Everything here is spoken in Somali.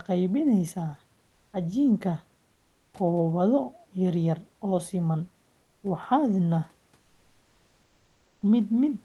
qaybinaysaa cajiinka kubbado yaryar oo siman, waxaadna mid mid